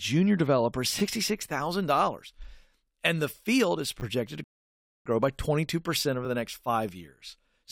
junior developer is $66,000. And the field is projected to grow by 22% over the next five years.